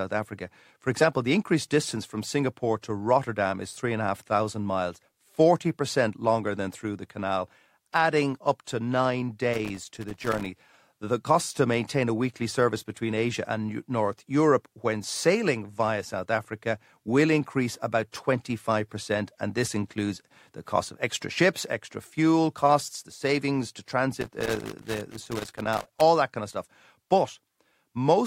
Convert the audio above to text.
South Africa. For example, the increased distance from Singapore to Rotterdam is three and a half thousand miles, forty percent longer than through the canal, adding up to nine days to the journey the cost to maintain a weekly service between Asia and North Europe when sailing via South Africa will increase about 25%, and this includes the cost of extra ships, extra fuel costs, the savings to transit uh, the, the Suez Canal, all that kind of stuff. But most